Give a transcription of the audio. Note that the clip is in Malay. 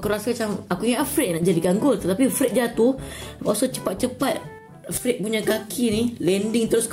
rasa macam Aku ingat Fred nak jadikan gol Tetapi Fred jatuh Lepas cepat-cepat Fred punya kaki ni landing terus